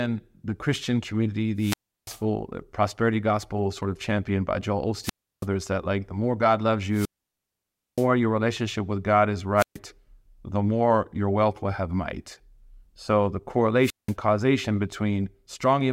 within the Christian community, gospel, the prosperity gospel sort of championed by Joel Osteen others that like the more God loves your relationship with God is right, the more your wealth will have might. So the correlation causation between strong